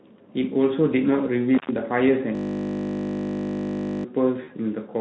it also did not reveal the highest and pupils in the